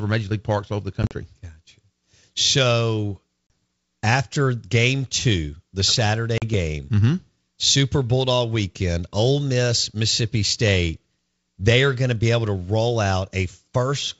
major league parks all over the country. Gotcha. So after game two, the Saturday game, mm-hmm. Super Bulldog weekend, Ole Miss, Mississippi State, they are going to be able to roll out a first